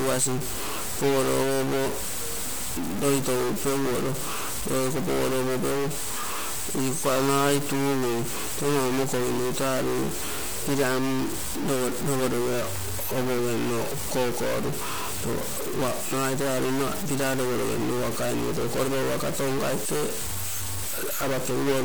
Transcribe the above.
pururugasi, pogoroge opo loi tou peguoro. Lo iko pogoro opo pegu ikoga nagai tugui, toi maumoro koginui, toi arui pua mm logoroge opoge nno kokoru. Nagai toi arui pira logoroge nno waka enimo kokoru, lowaka waka tounokaike apakeguorue,